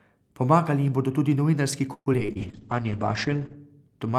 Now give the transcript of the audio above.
Pomagali jim bodo tudi novinarski kolegi Anje Bašelj,